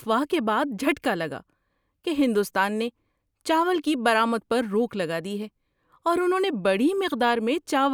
افواہ کے بعد جھٹکا لگا کہ ہندوستان نے چاول کی برآمد پر روک لگا دی ہے اور انہوں نے بڑی مقدار میں چاول